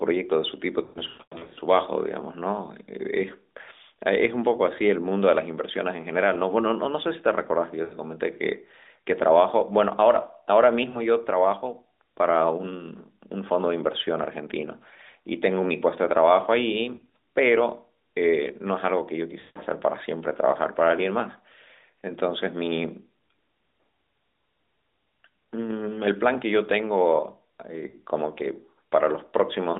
proyecto de su tipo, tiene sus altos y sus bajos, digamos, ¿no? Eh, Es, eh, es un poco así el mundo de las inversiones en general, ¿no? Bueno, no, no sé si te recordás que yo comenté que, que trabajo, bueno, ahora, ahora mismo yo trabajo para un, un fondo de inversión argentino y tengo mi puesto de trabajo ahí, pero eh, no es algo que yo quisiera hacer para siempre, trabajar para alguien más. Entonces, mi, Mm, El plan que yo tengo, eh, como que para los próximos,